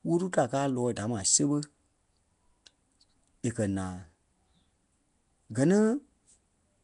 wuru da káa nɔɔi da kɛ̀ ma seɓe è kɛ̀ naa. Gɛ ni